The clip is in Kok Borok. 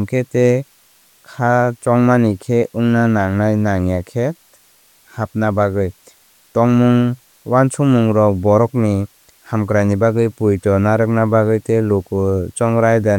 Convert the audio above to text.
khe tei kha chongmani khe wngna nangnai nangya khe hapna bagwi. Tongmung uansukmungrok borokrokni hamkraini bagwi poito narwkna bagwi tei Luku chongraida